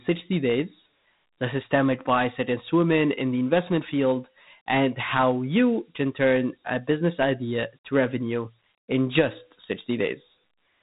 60 days the systemic bias against women in the investment field, and how you can turn a business idea to revenue in just 60 days.